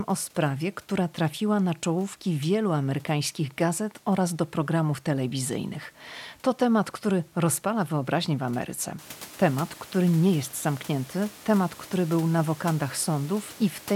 o sprawie, która trafiła na czołówki wielu amerykańskich gazet oraz do programów telewizyjnych. To temat, który rozpala wyobraźnię w Ameryce temat, który nie jest zamknięty, temat, który był na wokandach sądów i w tej